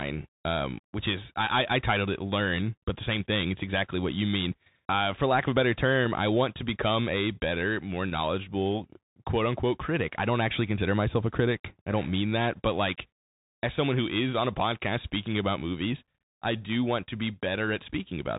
mine, um, which is I, I, titled it "Learn," but the same thing. It's exactly what you mean. Uh, for lack of a better term, I want to become a better, more knowledgeable "quote unquote" critic. I don't actually consider myself a critic. I don't mean that, but like as someone who is on a podcast speaking about movies, I do want to be better at speaking about